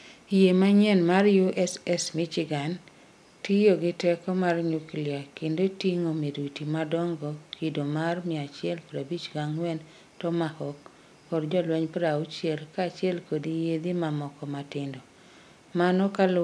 Yie mayie mar USS Michigan tiyo gi teko mar nyuklia kendo tingo miruti madongo kido mar 154 Tomahawk kod jolweny 60 kachiel kod yiedhi mamoko matindo, mano kaluore